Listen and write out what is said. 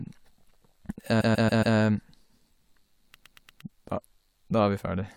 da Da er vi ferdig.